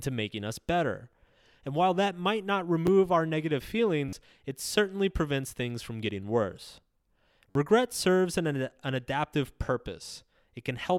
making us better. And while that might not remove our negative feelings, it certainly prevents things from getting worse. Regret serves an, ad- an adaptive purpose. It can help